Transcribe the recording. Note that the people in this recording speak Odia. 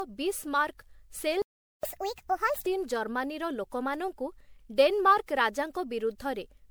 ବିସ୍ମାର୍କ୍, ସେଲ୍‌ସ୍ୱିଗ୍ ଓ ହଲଷ୍ଟିନ୍ ଜର୍ମାନୀର ଲୋକମାନଙ୍କୁ, ଡେନମାର୍କ୍ ରାଜାଙ୍କ ବିରୁଦ୍ଧରେ